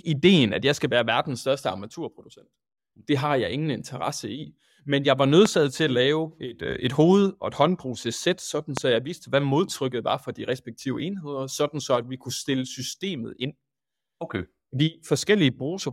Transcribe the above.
ideen, at jeg skal være verdens største armaturproducent. Det har jeg ingen interesse i. Men jeg var nødsaget til at lave et, øh, et hoved- og et håndbrugssæt, sådan så jeg vidste, hvad modtrykket var for de respektive enheder, sådan så at vi kunne stille systemet ind. Okay. Fordi forskellige bruserhoveder